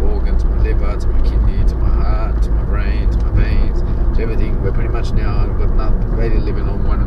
organs, to my liver, to my kidney, to my heart, to my brain, to my veins, to everything. We're pretty much now got nothing, really living on one